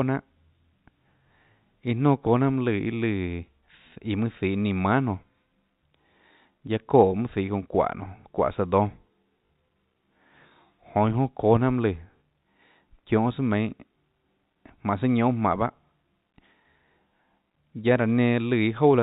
søã ñounhå